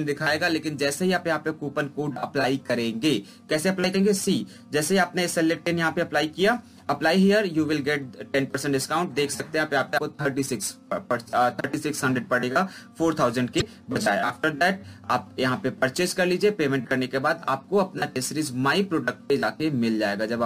दिखाएगा लेकिन जैसे ही आप यहाँ पे कूपन कोड अप्लाई करेंगे कैसे अप्लाई करेंगे सी जैसे ही आपने सेलेक्टेन यहाँ पे अप्लाई किया apply here you will get ten percent discount देख सकते हैं आप आपको thirty six thirty six hundred पड़ेगा फोर थाउजेंड बजाय आफ्टर दैट आप यहां पे परचेज कर लीजिए पेमेंट करने के बाद आपको अपना एसेसरीज माय प्रोडक्ट पे जाके मिल जाएगा जब